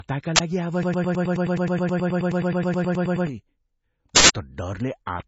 खाताका लागि आवश्यक म त डरले